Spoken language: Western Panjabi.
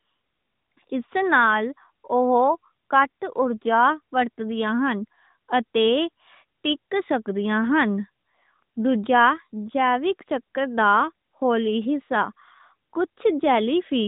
ایس نال اوہ انرجی کٹ ورت دی ہے تے بچ سک دی ہے۔ سردیاں دے دوران